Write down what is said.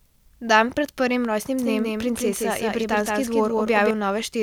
Dan pred prvim rojstnim dnem princese je britanski dvor objavil nove